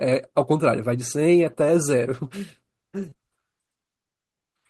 é ao contrário, vai de 100 até zero.